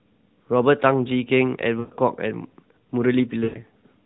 Robert Tan Jee Keng Edwin Koek and Murali Pillai